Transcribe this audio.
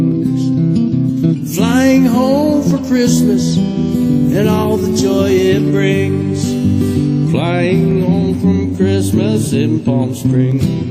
Flying home for Christmas and all the joy it brings. Flying home from Christmas in Palm Springs.